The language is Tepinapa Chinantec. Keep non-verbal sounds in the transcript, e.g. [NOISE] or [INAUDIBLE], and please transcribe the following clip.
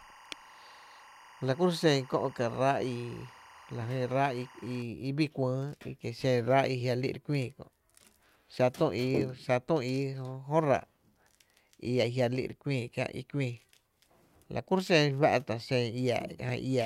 La kuro’ xen kö ka’ ráá’, la jyn ráá’ i bii kuïï, kie’ xen ráá’ i jia’ re lí’ re kuïï kö’, xa tü ii [HESITATION] xa tü ii jö ráá’ i a jia’ re lí’ re kuïï kiä’ i kuïï, la ku xen fá’tá’ xen iää’